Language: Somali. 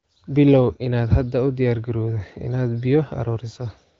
Bilow inaad hadda u diyaargarowdo inaad biyo ururiso.